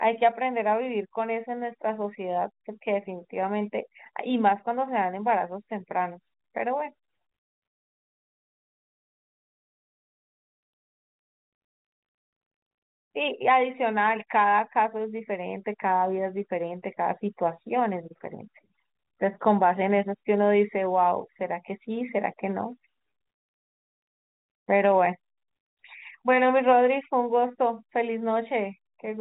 hay que aprender a vivir con eso en nuestra sociedad, porque definitivamente, y más cuando se dan embarazos tempranos, pero bueno, y, y adicional, cada caso es diferente, cada vida es diferente, cada situación es diferente. Entonces, con base en eso es que uno dice, wow, ¿será que sí? ¿Será que no? Pero bueno. Bueno, mi Rodri, fue un gusto. Feliz noche. Qué